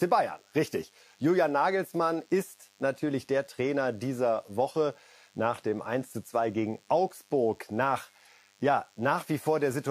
Bayern. Richtig. Julian Nagelsmann ist natürlich der Trainer dieser Woche nach dem 1 zu 2 gegen Augsburg nach ja, nach wie vor der